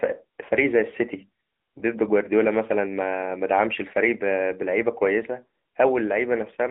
فريق زي السيتي بيب جوارديولا مثلا ما ما دعمش الفريق ب- بلعيبه كويسه او اللعيبه نفسها